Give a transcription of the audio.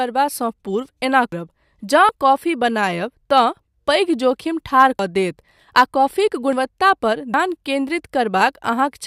करबासँ पूर्व एना करब, जँ कॉफी बनायब, तँ पैघ जोखिम ठाढ़ कऽ देत आ कॉफीक गुणवत्ता पर ध्यान केन्द्रित करबाक अहाँक